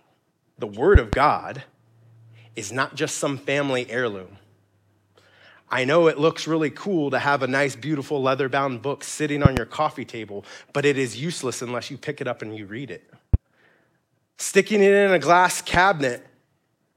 The Word of God is not just some family heirloom, I know it looks really cool to have a nice, beautiful leather bound book sitting on your coffee table, but it is useless unless you pick it up and you read it. Sticking it in a glass cabinet